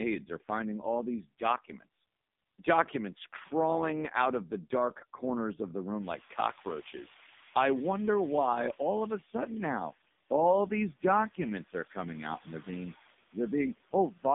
aides are finding all these documents documents crawling out of the dark corners of the room like cockroaches. I wonder why all of a sudden now all these documents are coming out and they're being they're being oh